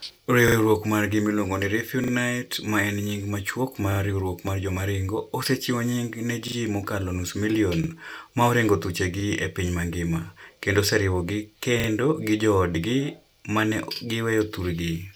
Riwruok margi miluongo ni REFUNITE, ma en nying machuok mar Riwruok mar Jowaringo, osechiwo nying' ne ji mokalo nus milion ma oringo thuchegi e piny mangima, kendo oseriwogi kendo gi joodgi ma ne giweyo thurgi.